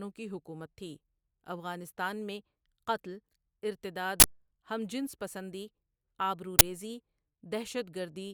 کی حکومت تھی افغانستان میں قتل، ارتداد، ہم جنس پسندی، آبروریزی، دہشت گردی،